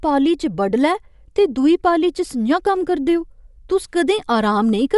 पाली च बडलै ते दूई पाली च स'ञां कम्म करदे ओ! तुस कदें आराम नेईं